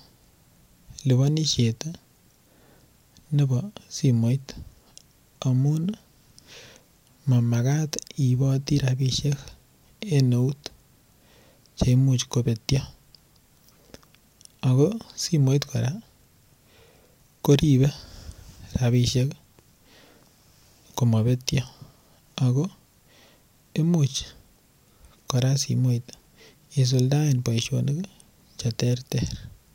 libonishet nebo simoit mamakat iiboti rabishek en eut cheimuch kobetio ako simoit koraa koribe rabishek komobetio ako imuch koraa simoit isuldaen boisionik cheterter.